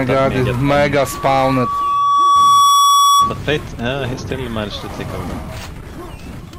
god, it's mega, spawned. But Fate, uh, he still managed to take over.